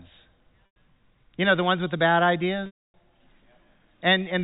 You know, the ones with the bad ideas? And, and